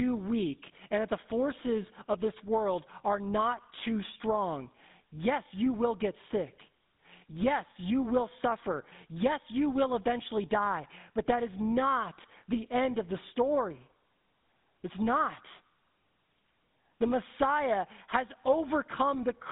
weak and that the forces of this world are not too strong. Yes, you will get sick. Yes, you will suffer. Yes, you will eventually die. But that is not the end of the story. It's not. The Messiah has overcome the